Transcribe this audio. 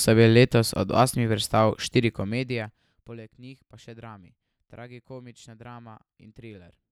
so bile letos od osmih predstav štiri komedije, poleg njih pa še drami, tragikomična drama in triler.